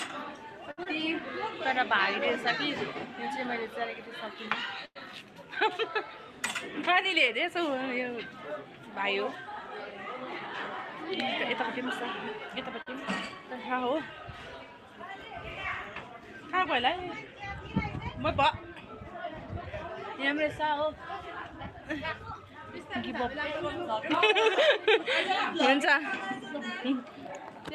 कति तर भागिरहेछ कि त्यो चाहिँ मैले चाहिँ सकिनँ नानीले हेरेछ यो भाइ हो यतापट्टि पनि छ यतापट्टि पनि हो थाहा भयो होला है म भ यहाँ रहेछ हो हुन्छ